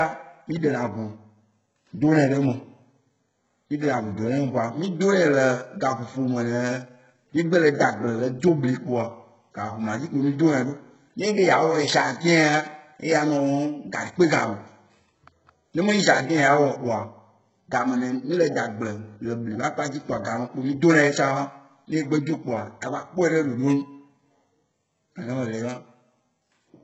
ya, mí ɖe na gu do nae ɖe eme. Mí ɖe na gu do nae ɖe eme vɔa, mí do nae le gaƒoƒo yi me ne mí gbe le da agble le do bli kpoa, ga ƒoƒo ma dzi kpo mí do nae ɖo. Ne enye be yea wɔe jardin yea, ye anɔ wɔm gaɖe 'kpe game. Ne me nyi jardin yeawɔ oo kpoa, gayime ne mí le da agble le ebli be akpa dzi kpoa, gaame kpo mí do na yetsã ye má Ne egbe dui kpoa, ava kpɔe ɖe ɖoɖo nu. Nene be le ye ma.